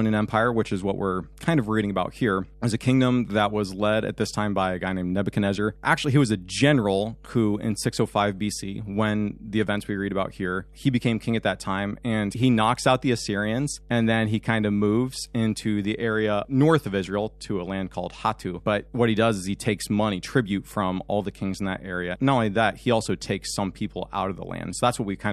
Empire, which is what we're kind of reading about here, is a kingdom that was led at this time by a guy named Nebuchadnezzar. Actually, he was a general who, in 605 BC, when the events we read about here, he became king at that time and he knocks out the Assyrians and then he kind of moves into the area north of Israel to a land called Hatu. But what he does is he takes money, tribute from all the kings in that area. Not only that, he also takes some people out of the land. So that's what we kind